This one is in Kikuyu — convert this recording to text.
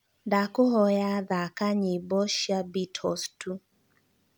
ndakūhoya thaka nyīmbo cia Beatles tu